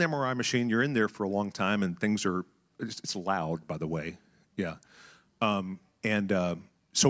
the MRI machine. You're in there for a long time and things are, it's, loud, by the way. Yeah. Um, and uh, so